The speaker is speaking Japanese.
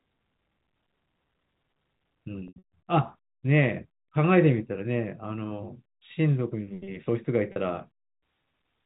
うん。あ、ねえ、考えてみたらね、あの、親族にそういう人がいたら、